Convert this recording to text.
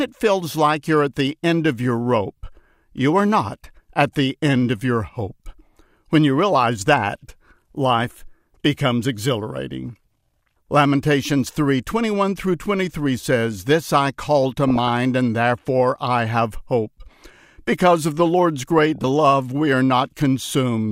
it feels like you're at the end of your rope, you are not at the end of your hope. When you realize that, life becomes exhilarating. Lamentations 3:21 through 23 says, "This I call to mind and therefore I have hope." Because of the Lord's great love, we are not consumed,